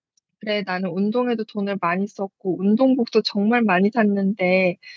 그래, 나는 운동에도 돈을 많이 썼고, 운동복도 정말 많이 샀는데,